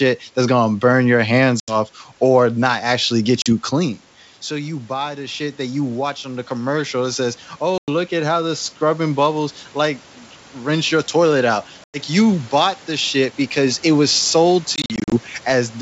shit that's going to burn your hands off or not actually get you clean. So you buy the shit that you watch on the commercial. It says, "Oh, look at how the scrubbing bubbles like rinse your toilet out. Like you bought the shit because it was sold to you as